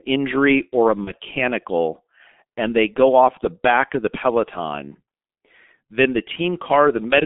injury or a mechanical and they go off the back of the peloton, then the team car, the medical